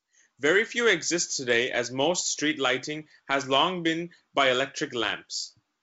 Very few exist today as most street lighting has long been by electric lamps.